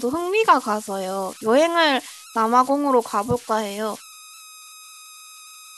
흥미가 가서요. 여행을 남아공으로 가볼까 해요.